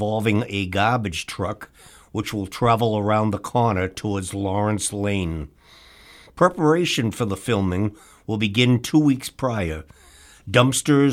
involving a garbage truck which will travel around the corner towards Lawrence Lane. Preparation for the filming will begin two weeks prior Dumpsters